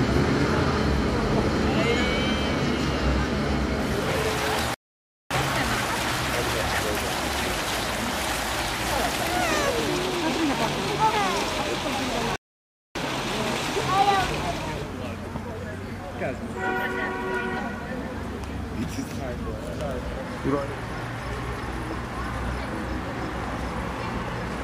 Guys. Right.